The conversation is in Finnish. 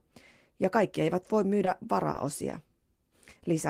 ja kaikki eivät voi myydä varaosia.